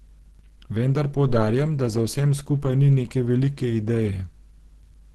Vendar poudarjam, da za vsem skupaj ni neke velike ideje.